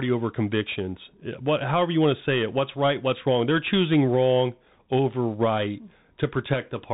over convictions. What, however you want to say it, what's right, what's wrong. They're choosing wrong over right to protect the